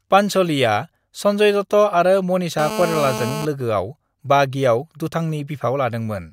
पांच'लीआ संजय दत्त आरो मनीषा कइरालाजों लोगोआव बागीआव दुथांनि बिफाव लादोंमोन।